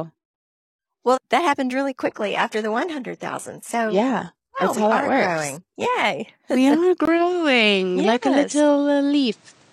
Well, that happened really quickly after the 100,000. So, yeah. Oh, That's we how that works. growing. Yay. we are growing like a little leaf.